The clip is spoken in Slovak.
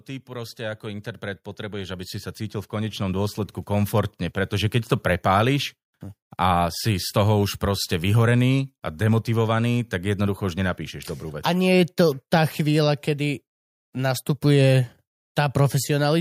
ty proste ako interpret potrebuješ, aby si sa cítil v konečnom dôsledku komfortne, pretože keď to prepáliš, a si z toho už proste vyhorený a demotivovaný, tak jednoducho už nenapíšeš dobrú vec. A nie je to tá chvíľa, kedy nastupuje tá profesionalita?